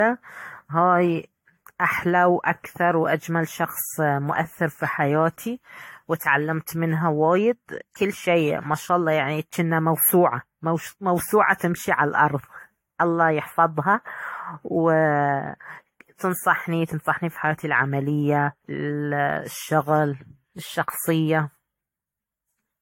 هاي احلى واكثر واجمل شخص مؤثر في حياتي وتعلمت منها وايد كل شي، ما شاء الله كنه موسوعة موسوعة تمشي على الأرض الله يحفظها و تنصحني تنصحني في حياتي العملية الشغل الشخصية